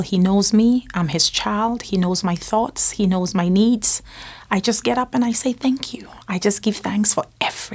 He knows me. I'm His child. He knows my thoughts. He knows my needs. I just get up and I say thank you. I just give thanks for everything.